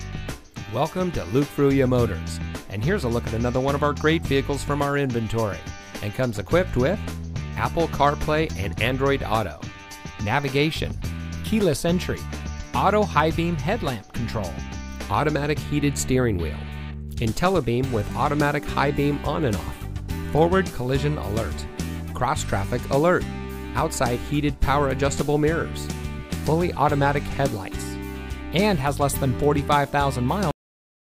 Welcome to Luke Fruia Motors, and here's a look at another one of our great vehicles from our inventory, and comes equipped with Apple CarPlay and Android Auto, navigation, keyless entry, auto high beam headlamp control, automatic heated steering wheel, IntelliBeam with automatic high beam on and off, forward collision alert, cross traffic alert, outside heated power adjustable mirrors, fully automatic headlights, and has less than 45,000 miles